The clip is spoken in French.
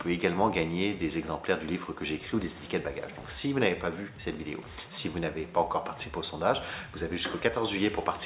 pouvez également gagner des exemplaires du livre que j'ai écrit ou des étiquettes bagages. Donc, si vous n'avez pas vu cette vidéo, si vous n'avez pas encore participé au sondage, vous avez jusqu'à le 14 juillet pour participer